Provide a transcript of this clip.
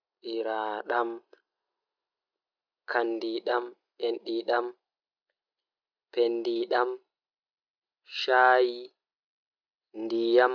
jiire, woodi kenkeso, woodi kurbanani, woodi buubi, woodi chufi, woodi mbonndi, woodi nyukuyaadere.